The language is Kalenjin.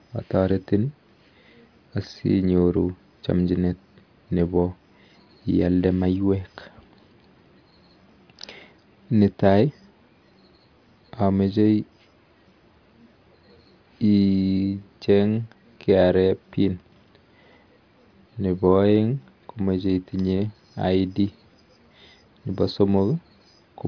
ataritin asinyoru chamchinet nepo ialdee maiyweek netaii amache ucheng kra pin nepo aek komache itinyeee